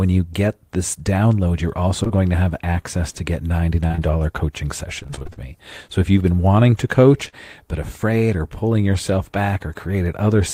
when you get this download, you're also going to have access to get $99 coaching sessions with me. So if you've been wanting to coach, but afraid or pulling yourself back or created other